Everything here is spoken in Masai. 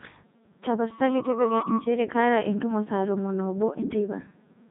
taapasali tipika inchere kaata entumo saa tomon oobo e nteipa